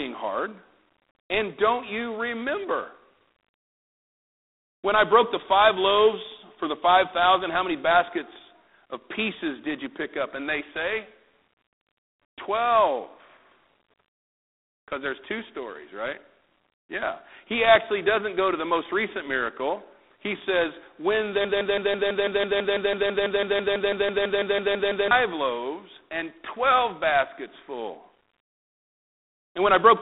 being hard. And don't you remember? When I broke the five loaves for the 5,000, how many baskets of pieces did you pick up? And they say, 12. Because there's two stories, right? Yeah. He actually doesn't go to the most recent miracle. He says, when there five loaves and 12 baskets full. And when I broke